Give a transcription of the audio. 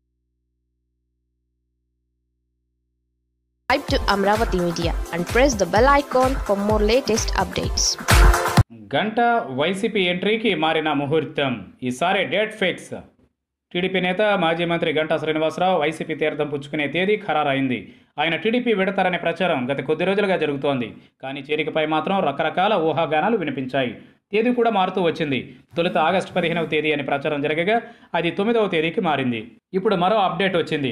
to Amaravati media and press the bell icon for more latest updates గంట వైసీపీ ఎంట్రీకి మారిన ముహూర్తం ఈసారి డేట్ ఫిక్స్ టీడీపీ నేత మాజీ మంత్రి గంటా శ్రీనివాసరావు వైసీపీ తీర్థం పుచ్చుకునే తేదీ ఖరారైంది ఆయన టీడీపీ విడతారనే ప్రచారం గత కొద్ది రోజులుగా జరుగుతోంది కానీ చేరికపై మాత్రం రకరకాల ఊహాగానాలు వినిపించాయి తేదీ కూడా మారుతూ వచ్చింది తొలుత ఆగస్టు పదిహేనవ తేదీ అనే ప్రచారం జరగగా అది తొమ్మిదవ తేదీకి మారింది ఇప్పుడు మరో అప్డేట్ వచ్చింది